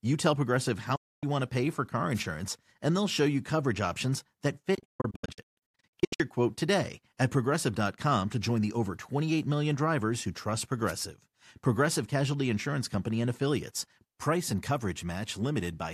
You tell Progressive how you want to pay for car insurance, and they'll show you coverage options that fit your budget. Get your quote today at progressive.com to join the over 28 million drivers who trust Progressive. Progressive Casualty Insurance Company and Affiliates. Price and coverage match limited by